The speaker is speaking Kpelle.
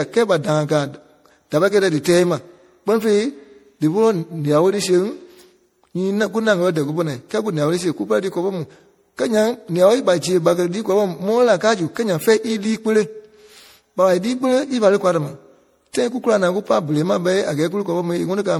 Kɛɛ ɓa da-ŋa káa da pai kɛ̀ dia dí tɛ́ɛ ma. Kpɛ́ni fêi, dífe ŋɔnɔ lîa-wòo tí siɣe, nyii ńâŋ- kunâŋ a wɔ́lɔ dɛ́ɛ kupɔ́ naa. Kɛɛ kù lîa-woo siɣe kù pɛlɛ lii kɔlɔ pɔrɔŋ mu. Kɛɛ nyaŋ lîa-woo ɓa ziɣe ɓa kɛ̀ lii kɔlɔ pɔrɔŋ mu, mɔ̃le-laa káa zu. Kɛɛ nyaŋ fɛ̃ɛ í ílii kpele. ɓa ba ílii kpele ífa lii kwa da dà ma. Tâi ku kùla naa kú pa berei ma ɓɛ̂i a kɛɛ kulii kɔlɔ pɔrɔŋ mu, a ŋɔnɔ kɛ̀ a